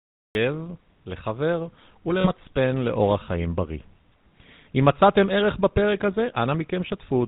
מאויב לחבר ולמצפן לאורח חיים בריא. אם מצאתם ערך בפרק הזה, אנא מכם שתפו